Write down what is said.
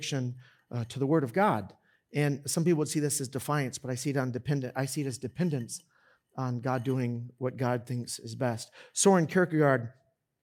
uh, to the word of God. And some people would see this as defiance, but I see it on dependent. I see it as dependence on God doing what God thinks is best. Soren Kierkegaard